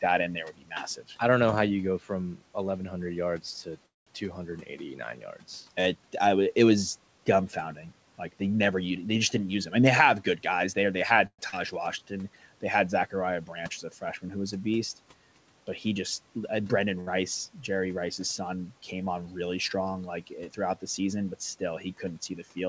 that in there would be massive. I don't know how you go from 1,100 yards to 289 yards. It, I w- it was dumbfounding. Like they never used, they just didn't use him. And they have good guys there. They had Tahj Washington. They had Zachariah Branch as a freshman who was a beast but he just and uh, Brenden Rice, Jerry Rice's son, came on really strong like eh, throughout the season, but still he couldn't see the field,